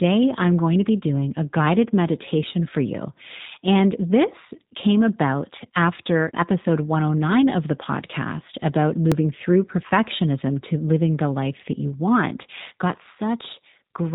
today I'm going to be doing a guided meditation for you. And this came about after episode 109 of the podcast about moving through perfectionism to living the life that you want got such great